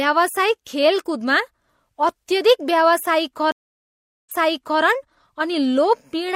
व्यावसायिक खेलकुदमा अत्यधिक व्यावसायीकरण अनि लोभ